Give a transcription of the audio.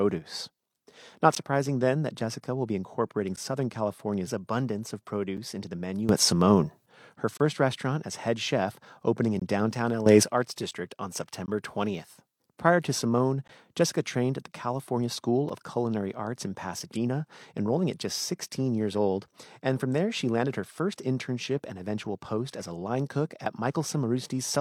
produce. Not surprising then that Jessica will be incorporating Southern California's abundance of produce into the menu at Simone, her first restaurant as head chef opening in downtown LA's Arts District on September 20th. Prior to Simone, Jessica trained at the California School of Culinary Arts in Pasadena, enrolling at just 16 years old, and from there she landed her first internship and eventual post as a line cook at Michael Cimarusti's